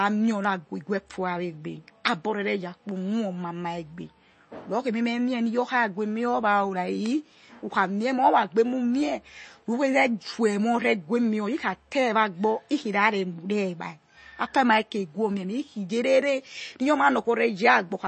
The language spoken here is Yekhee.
mie khew efua whe egbe abor kpo who ma egbe roh khi emi meh he̱ mie ni kha gue miowa rari who kha mie emoh vha agbor emi who mie ru khe re ru emoh re guwemi oya rari he khi ate vha agbor he khi ra re egbai afaimai egeguomie or re ya agbor or kha